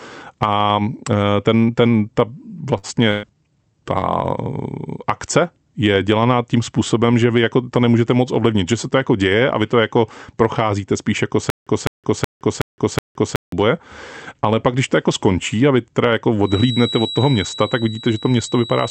a eh, ten, ten, ta vlastně ta akce je dělaná tím způsobem, že vy jako to nemůžete moc ovlivnit, že se to jako děje a vy to jako procházíte spíš jako sérii souboje. Ale pak, když to jako skončí a vy teda jako odhlídnete od toho města, tak vidíte, že to město vypadá skoro jako